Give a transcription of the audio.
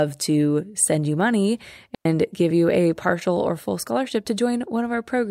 to send you money and give you a partial or full scholarship to join one of our